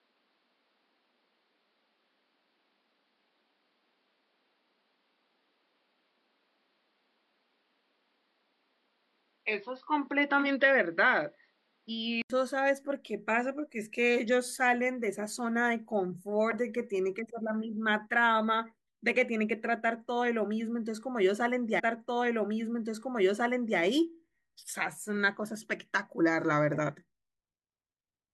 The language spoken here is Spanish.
Eso es completamente verdad. Y eso sabes por qué pasa, porque es que ellos salen de esa zona de confort, de que tiene que ser la misma trama, de que tienen que tratar todo de lo mismo. Entonces, como ellos salen de ahí, o sea, es una cosa espectacular, la verdad.